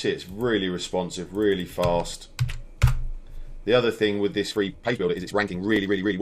see it's really responsive, really fast. The other thing with this free page builder is it's ranking really, really, really well